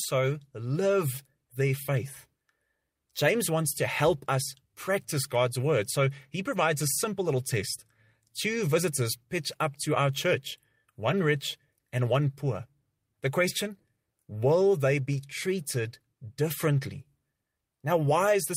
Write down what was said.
also live their faith. James wants to help us practice God's word, so he provides a simple little test. Two visitors pitch up to our church, one rich and one poor. The question will they be treated differently? Now, why is this